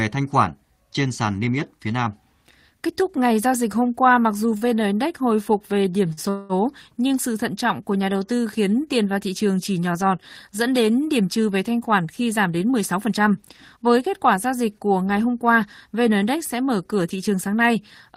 thanh khoản trên sàn niêm yết phía Nam. Kết thúc ngày giao dịch hôm qua, mặc dù VN Index hồi phục về điểm số, nhưng sự thận trọng của nhà đầu tư khiến tiền vào thị trường chỉ nhỏ giọt, dẫn đến điểm trừ về thanh khoản khi giảm đến 16%. Với kết quả giao dịch của ngày hôm qua, VN Index sẽ mở cửa thị trường sáng nay